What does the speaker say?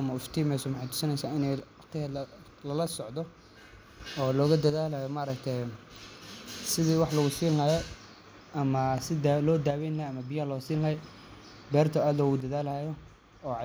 50 mii su maxay tusinaysan inay waqti la la socdo oo looga dadaalayo ma reetay sida wax lagu siinayo ama si loo daaweynayo ama biyo loo siinay beerta aad ugu dadaalaya oo